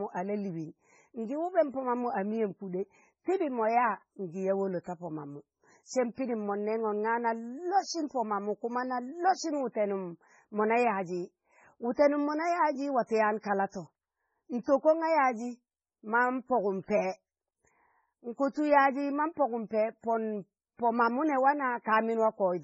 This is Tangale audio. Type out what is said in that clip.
a la liin, ngi uben pomamu a miyem kuɗe, tibi mo yaa ngi yaa wolo ta po mamu, sẹm pidim monẹẹngon nga nlosin po mamu, nga nlosin wutenum mo na yaazi wutenum mo na yaazi, wato yaan kalato n'tokon ga yaazi man pogum pee, n'kotug yaazi man pogum pẹẹ, pon po mamu ne wana ka min waa koyidu